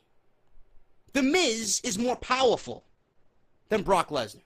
The Miz is more powerful than Brock Lesnar.